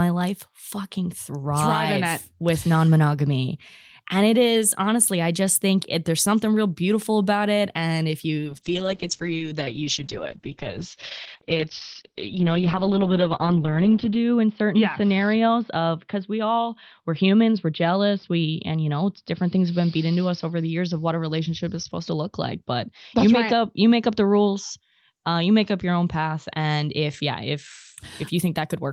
my life fucking thrive, thrive with non monogamy. And it is, honestly, I just think it, there's something real beautiful about it. And if you feel like it's for you, that you should do it because it's, you know, you have a little bit of unlearning to do in certain yes. scenarios of because we all, we're humans, we're jealous, we, and, you know, different things have been beat into us over the years of what a relationship is supposed to look like. But That's you make right. up, you make up the rules. Uh, you make up your own path, and if yeah, if if you think that could work